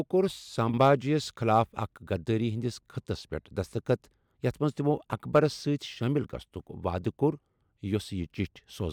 کوٚر سامبھا جِیس خلاف اکِس غدٲری ہندِس خطس پیٹھ دسخت یتھ منز تِموٚ اکبرس سٕتہِ شٲِمل گژھنُک واعدٕ کوٚر ، یس یہِ چٹھہِ